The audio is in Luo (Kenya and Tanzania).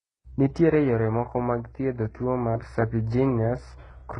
Nitiere yore moko mag thiedho tuo mar serpiginous